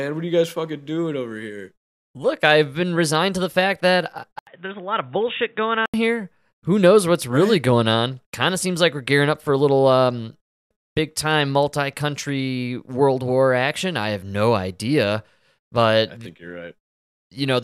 man. What are you guys fucking doing over here? Look, I've been resigned to the fact that I, I, there's a lot of bullshit going on here. Who knows what's really right. going on? Kind of seems like we're gearing up for a little um, big time multi country world war action. I have no idea, but I think you're right. You know,